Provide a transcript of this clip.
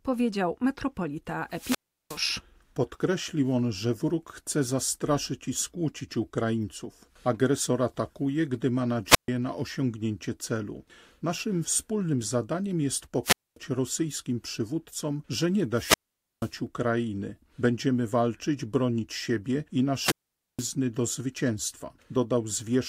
powiedział metropolita Podkreślił on, że wróg chce zastraszyć i skłócić Ukraińców. Agresor atakuje, gdy ma nadzieję na osiągnięcie celu. Naszym wspólnym zadaniem jest pokazać rosyjskim przywódcom, że nie da Ukrainy. Będziemy walczyć, bronić siebie i naszej ojczyzny do zwycięstwa, dodał